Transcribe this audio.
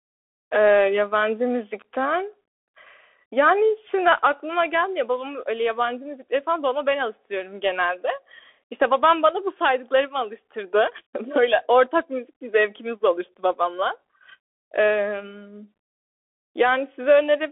Ee, yabancı müzikten. Yani şimdi aklıma gelmiyor. Babam öyle yabancı müzikleri falan babama ben alıştırıyorum genelde. İşte babam bana bu saydıklarımı alıştırdı. Böyle ortak müzik bir zevkimiz oluştu babamla. Ee, yani size